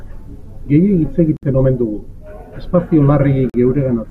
Gehiegi hitz egiten omen dugu, espazio larregi